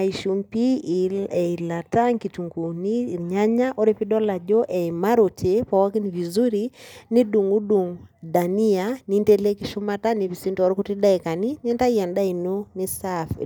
shumbi eilata nkitunguuni ilnyanya, ore pidol ajo eimarote pookin vizuri nidung'udung' dania ninteleku shumata nipising toolkuti daikani nintayu endaa ino nisaaff